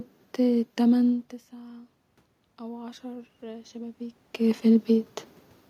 تامن-تسع -او عشر شبابيك في البيت